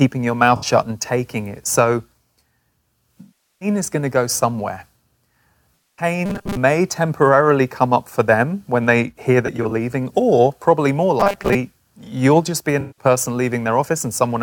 keeping your mouth shut and taking it. So, is going to go somewhere. pain may temporarily come up for them when they hear that you're leaving, or probably more likely, you'll just be another person leaving their office and someone